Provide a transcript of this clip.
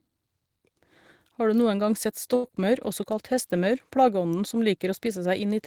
Har du noen gang sett stokkmaur, også kalt hestemaur, plageånden som liker å spise seg inn i